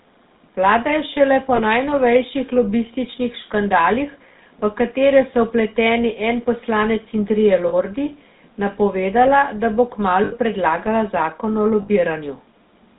Vlada je šele po najnovejših lobističnih škandalih, v katere so vpleteni en poslanec in trije lordi, napovedala, da bo kmalu predlagala zakon o lobiranju.